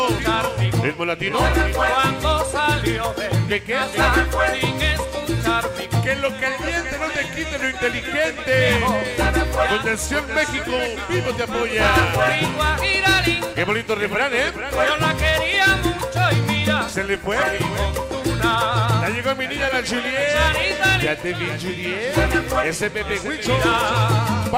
ritmo latino, cuando salió de, ¿De qué? Que lo caliente no te quite lo inteligente. Contención México, vivo te apoya. Qué bonito refrán, ¿eh? Yo la quería mucho y mira. Se le fue. Ya llegó mi niña la Juliet. Ya te vi, Juliet. Ese bebé Huicho.